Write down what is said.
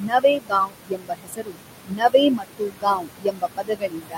‘ನವೇಗಾಂವ್’ ಎಂಬ ಹೆಸರು ‘ನವೇ’ ಮತ್ತು ‘ಗಾಂವ್’ ಎಂಬ ಪದಗಳಿಂದ